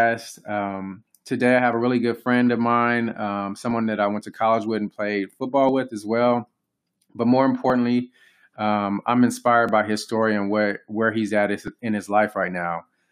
Um, today, I have a really good friend of mine, um, someone that I went to college with and played football with as well. But more importantly, um, I'm inspired by his story and where where he's at in his life right now.